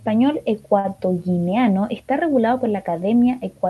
español ecuatoguineano está regulado por la Academia